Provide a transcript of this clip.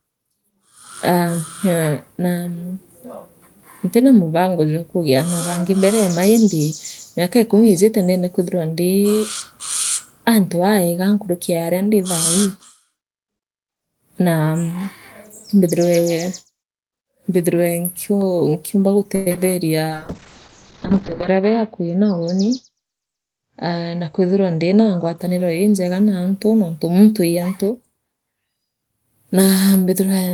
aa naa ntira mubongo jwa kuigia aara baangi mbore maa indi miaka ikumi iijite ndienda kwithirwa ndii aantu aega nkuruki ee aria ndi thaii naa mbithirwe mbithirwe nkiu nkiumba gutetheria antu baria be akui naauni muntu ii antu naa mbithirwe